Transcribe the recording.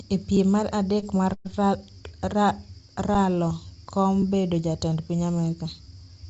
e piem mar adek mar ralo kom bedo jatend piny Amerka,